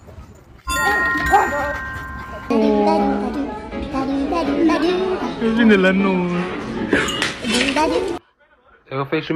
It's in the land no. Your face should